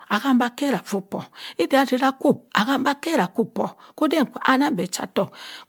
aham bah a kerah vu phot idah akehra kup amemba kehra kup cho koh dey anang beh ochatohk